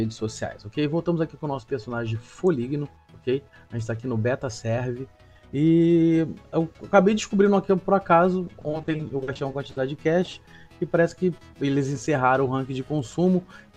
sociais, ok? Voltamos aqui com o nosso personagem Foligno, ok? A gente está aqui no Beta Serve e eu acabei descobrindo aqui por acaso, ontem eu gastei uma quantidade de cash e parece que eles encerraram o ranking de consumo